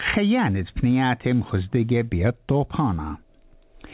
خيانة بنياتم خزدقة بيد طوبانا